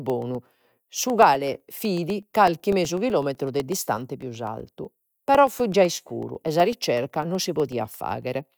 bonu, su cale fit carchi mesu chilometru de distante pius in altu. Però fit già iscuru ei sa ricerca non si podiat faghere.